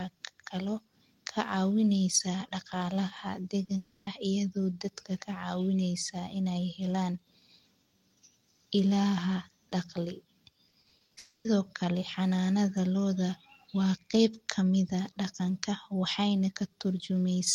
kalo kacawinaysa dagalaga daganka iyadho dadka kacawinaysa inay helaan illah daaqli. Sidho kale xananada lo`oda wa qayb kamid aah daqanka waxay na katurjumaysa